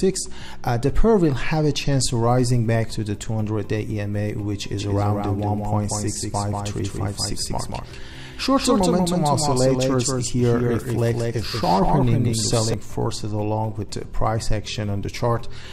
uh, the pair will have a chance rising back to the 200-day EMA which is around the 1. 1.65356 mark. Shorter momentum oscillators here reflect a sharpening of selling forces along with the price action on the chart.